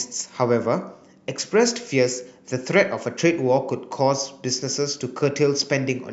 however expressed fears the threat of a trade war could cause businesses to curtail spending on